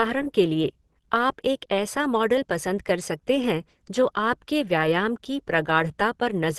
उदाहरण के लिए, आप एक ऐसा मॉडल पसंद कर सकते हैं जो आपके व्यायाम की प्रगाढ़ता पर